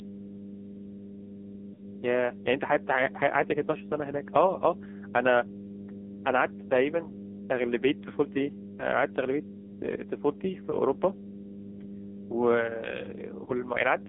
يا يعني انت قعدت قعدت 12 سنه هناك اه اه انا انا قعدت تقريبا اغلبيه طفولتي آه، قعدت اغلبيه آه، طفولتي في اوروبا و والم... يعني قعدت